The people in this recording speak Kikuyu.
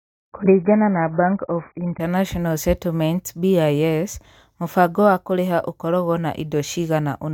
Kũringana na Bank of International Settlements (BIS), mũbango wa kũrĩha ũkoragwo na indo cigana